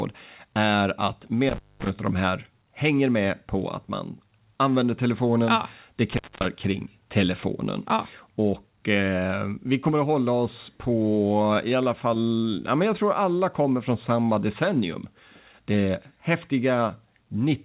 är att merparten av de här hänger med på att man använder telefonen. Ja. Det kretsar kring telefonen. Ja. Och eh, vi kommer att hålla oss på i alla fall, ja, men jag tror alla kommer från samma decennium. Det häftiga